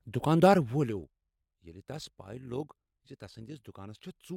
دکاندار وولیوو ییٚلہ تس پے لوٚگ ز تسندس دکانس چھےٚ